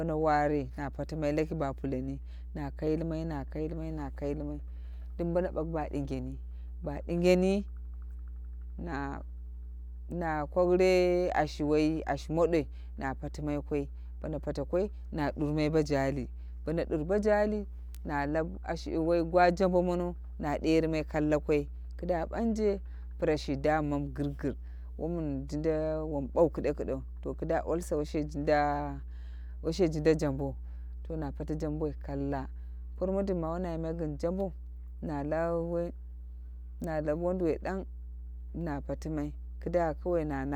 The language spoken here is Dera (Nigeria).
bono ware na patimai la ki ba puleni na kailimai na kailimai na kailimai doim bono baki ba ɗingeni, ba ɗingeni na kwaune ashi woi ashi moɗoi na patimai koi bono patekoi na ɗurmoi bojali. Bo no ɗur boj ala na lau gwa jambo mono na ɗerimai kalla koi kida ɓanje pra shi dammamu girgɨt wo min jinda wom ɓwau kiɗe kiɗe to kida ulcer woshe jinda jambou na pala jamnboi kalla. Par mon din ma wo na yimai gin jambou na lau woi na lau wanduwoi ɗang na patimai kida kawai na